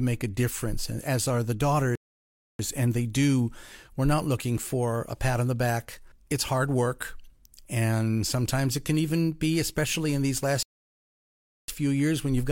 make a difference, as are the daughters, and they do. We're not looking for a pat on the back. It's hard work. And sometimes it can even be, especially in these last few years when you've